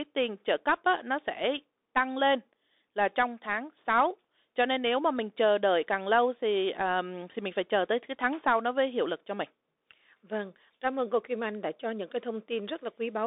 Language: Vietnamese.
tiền trợ cấp á, nó sẽ tăng lên là trong tháng 6 cho nên nếu mà mình chờ đợi càng lâu thì um, thì mình phải chờ tới cái tháng sau nó mới hiệu lực cho mình Vâng, cảm ơn cô Kim Anh đã cho những cái thông tin rất là quý báu